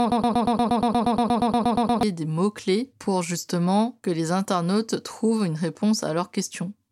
ait des mots-clés pour justement que les internautes trouvent une réponse à leur question.